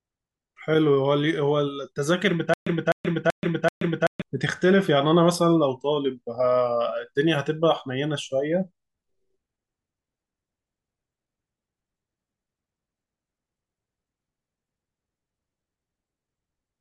حلو هو اللي هو التذاكر بتاعت بتختلف يعني انا مثلا لو طالب ه- الدنيا هتبقى حنينة شوية